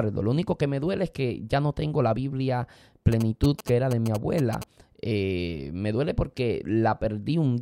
guardo. Lo único que me duele es que ya no tengo la Biblia plenitud que era de mi abuela. Eh, me duele porque la perdí un